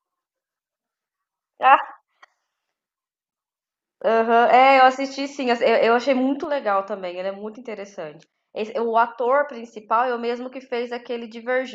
Ah, Aham, É, eu assisti sim, eu, eu achei muito legal também, ele é muito interessante. Esse- o ator principal é o mesmo que fez aquele Divergente,